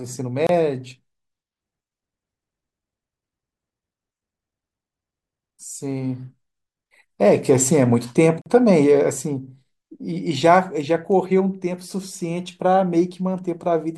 do ensino médio. Sim. É, que assim, é muito tempo também, é, assim, e, e já, já correu um tempo suficiente para meio que manter para a vida